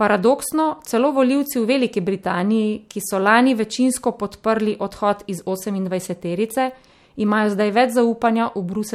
Paradoksno, celo volivci v Veliki Britanji, ki so lani večinsko podprli odhod iz osemindvajseterice, imajo zdaj več zaupanja v